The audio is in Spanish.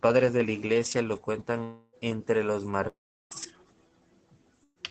padres de la Iglesia lo cuentan entre los mártires.